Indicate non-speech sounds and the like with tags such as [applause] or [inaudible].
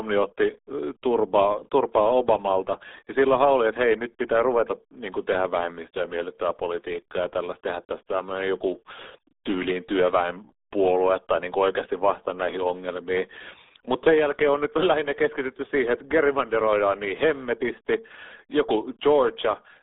otti äh, turpaa, turpaa Obamalta, niin silloin oli, että hei, nyt pitää ruveta niin kuin tehdä vähemmistöä miellyttävää politiikkaa ja tällaista tehdä tästä tämmöinen joku tyyliin työväen puolue tai niin kuin oikeasti vasta näihin ongelmiin. Mutta sen jälkeen on nyt [laughs] lähinnä keskitytty siihen, että gerrymanderoidaan niin hemmetisti. Joku Georgia –